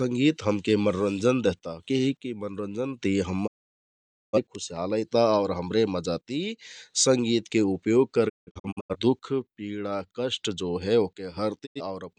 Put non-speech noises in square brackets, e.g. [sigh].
संगित हमके मनोरन्जन देहता [unintelligible] मनोरन्जन ति हम्मर खुशहाल अइता आउर हमरे मजाति संगितके उपयोग करके हम्मर दुख, पिडा, कष्ठ जो हे ओहके हरति आउर